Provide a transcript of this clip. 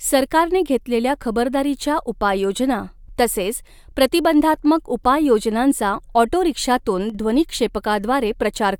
सरकारने घेतलेल्या खबरदारीच्या उपाययोजना तसेच प्रतिबंधात्मक उपाय योजनांचा ऑटोरिक्षातून ध्वनिक्षेपकाद्वारे प्रचार